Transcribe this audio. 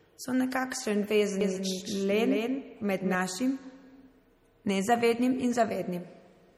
So nekakšen vezni člen med našim nezavednim in zavednim.